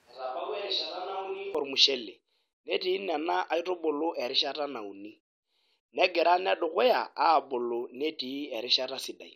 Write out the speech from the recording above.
Etabawua erishata nauni ormushle, netii nena aitubuluerishata nauni, negira nedukuya aabulu netii erishata sidai.